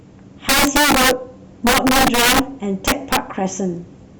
Hai Sing Road Bodmin Drive and Tech Park Crescent